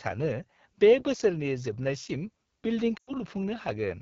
सानो बे बोसोरनि जोबनायसिम बिल्दिंखौ लुफुंनो हागोन।